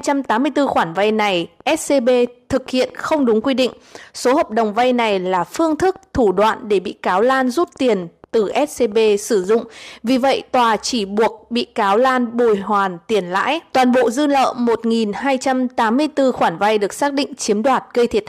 khoản vay này, SCB thực hiện không đúng quy định. Số hợp đồng vay này là phương thức, thủ đoạn để bị cáo Lan rút tiền từ SCB sử dụng. Vì vậy, tòa chỉ buộc bị cáo Lan bồi hoàn tiền lãi. Toàn bộ dư nợ 1.284 khoản vay được xác định chiếm đoạt gây thiệt